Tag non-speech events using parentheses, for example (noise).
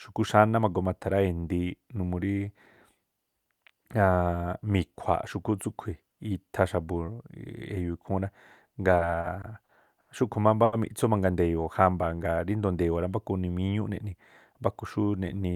Xu̱kúꞌ xáná ma̱tha̱ rá, e̱ndi̱iꞌ numuu rí (hesitation) mi̱khua̱a̱ꞌ xu̱kúꞌ tsúꞌkhui̱ itha xa̱bu̱ e̱yo̱o̱ ikhúún rá, ga̱a̱ xúꞌkhu̱ má mbá miꞌtsú mangaa ndeyo̱o̱ jambaa̱, gaa̱ ríndo̱o nde̱yo̱o̱ rá mbáku nimíñúꞌ neꞌnii̱, mbáku xú